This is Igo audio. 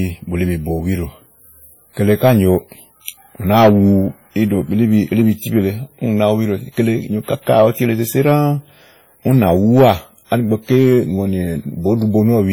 bulíbì bo wu íɖò. kele ká nyòo ù nàáa wu ìɖò bulíbi tíbíí le úni màáwu íɖò kele kaka ɔti èle èsèse ɖãã ú wuà ani ígbɔ ké moònì bòó ɖu ubonù ɔ̀wi